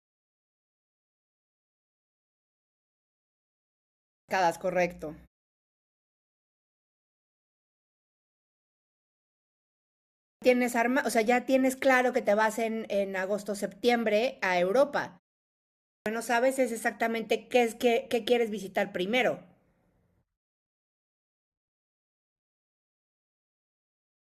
cascadas, correcto. tienes arma, o sea, ya tienes claro que te vas en, en agosto, septiembre a Europa. que no sabes es exactamente qué es qué, qué quieres visitar primero.